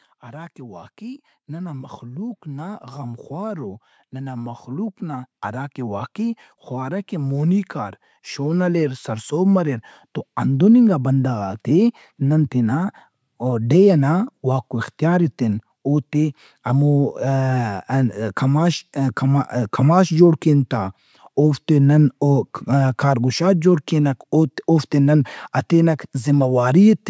ہراکہ واقعی ننا مخلوق نا غمخوار او۔ ننا مخلوق نا ہراکہ واقئی خوارہ کہ مونی کار، شون ہلیر، سرسہب مریر۔ تو ہندن انگا بندغات ئے نن تینا ڈیھ ئنا واک و اختیار ئے تِن۔ اوتے ہمو ا-ا- کماش ا- کماش جوڑ کین تا۔ اوفتے نن کارگشاد جوڑ کینک۔ اوت اوفتے نن ہتینک ذمہ واری ایتکن۔